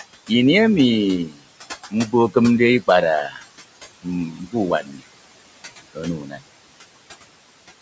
Ini emi mkpo ekimde ikpad mkpo uwad nni ono unañ